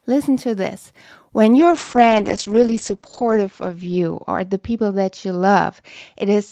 listen to this when your friend is really supportive of you or the people that you love, it is